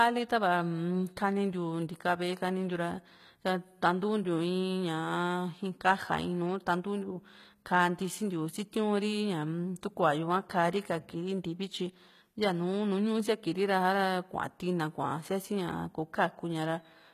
pali tava kanintiu ntika ve´e kaninintiura tantuntiu in ñaa in kaja in nuu tantuntiu ka ntisi ntiu sítiurí ña-m tu kuayu kaari kakiri ntivi tyi yanu núñuu siakiri ra sa´ra kua tina kua síasi´a kò´o kakuña ra